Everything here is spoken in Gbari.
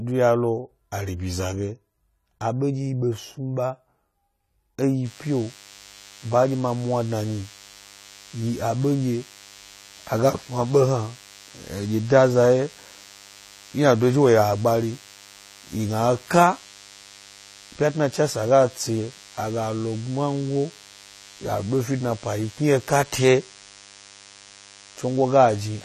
duga lo aribiza ge. ɓe ɗye yi ɓe snu ɓa e yi pi’o ma mwa dna nyi, yi abenɗye aga pmi aɓe hna e ɗye da za wye. Ynado zhi wo yio agbari yi gna eka, pya tnacha sa ga tsi, agalo gbmango, kea fi dnapa yi kni ekate. Tsomgo ga ini